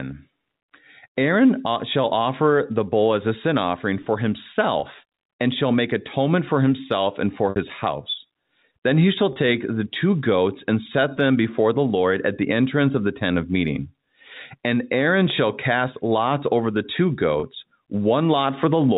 Aaron uh, shall offer the bull as a sin offering for himself and shall make atonement for himself and for his house. Then he shall take the two goats and set them before the Lord at the entrance of the tent of meeting. And Aaron shall cast lots over the two goats, one lot for the